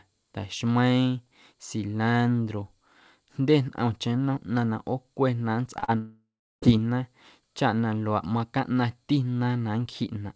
ta̱xmeiiⁿ, cilantro jndye ntꞌomcheⁿ nnom ꞌnaⁿ na ꞌoocwe na nntsꞌaanaꞌ naaⁿ chaꞌ na luaaꞌ macaꞌnaⁿti naaⁿ na nncjiꞌnaꞌ